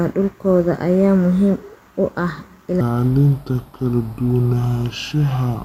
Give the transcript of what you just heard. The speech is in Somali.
dhulkooda ayaa muhiim u ah ilaalinta kala duwanaanshaha